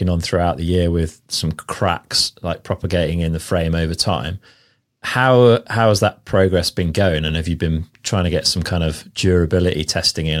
on throughout the year with some cracks like propagating in the frame over time. How how has that progress been going? And have you been trying to get some kind of durability testing in